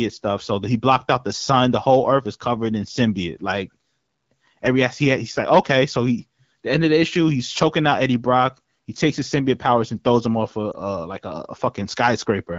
stuff. So he blocked out the sun. The whole earth is covered in symbiote. Like every ass he had, he's like, okay. So he the end of the issue, he's choking out Eddie Brock. He takes his symbiote powers and throws them off a like a, a fucking skyscraper,